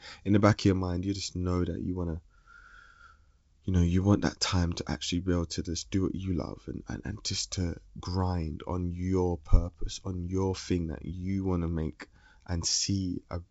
in the back of your mind, you just know that you wanna. You know, you want that time to actually be able to just do what you love and, and, and just to grind on your purpose, on your thing that you want to make and see a